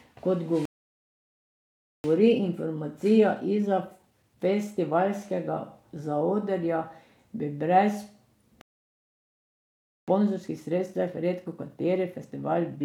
Kot govori informacija izza festivalskega zaodrja, bi brez sponzorskih sredstev redkokateri festival